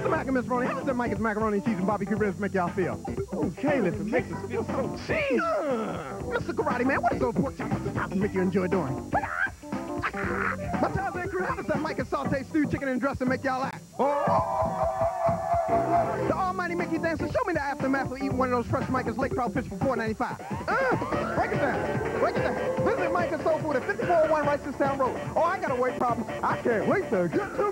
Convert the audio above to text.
mac and Ronnie, How does that Micah's macaroni and cheese and barbecue ribs make y'all feel? Okay, listen, it makes us feel so cheesy. Uh, Mr. Karate Man, what is those pork chops the toppings make you enjoy doing? My Tarzan crew, how does that Micah's saute stewed chicken and dressing make y'all act? Oh. The almighty Mickey dancer, show me the aftermath of eating one of those fresh Micah's lake trout fish for $4.95. Uh, break it down, break it down. Visit Micah's Soul Food at 5401 Town Road. Oh, I got a weight problem. I can't wait to get to